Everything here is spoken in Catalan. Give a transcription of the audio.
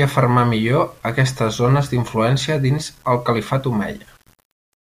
afermà millor aquestes zones d'influència dins el califat omeia.